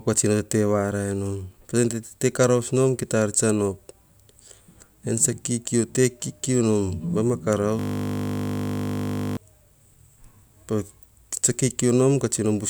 tete varai nom patsa tete karaus nom, ki ta ar tsan op. Yian tsa te kikiu nom, baima karaus. Te kikiu nom ka